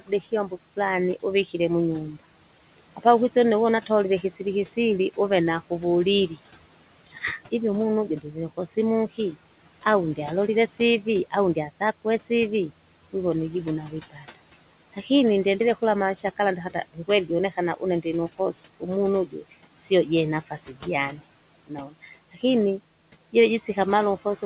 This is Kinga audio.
ilabda ikyombo ikifurani uvikire munyumba, apagwise une uvuna atolile isisiri kisiri uve nakuvulili, ivi umunu uju ndirinukosi muki? au ndialolile sivi, au ndyasakwesi ivi wiwona ijibu ijibu nawipata, lakini ndyendila kula aisha kala ndihata nikweli junekana une ndinunkosi, umunu ujwi, sio jenafasi jame, unaona lakini jojisika amala unkosi ukwe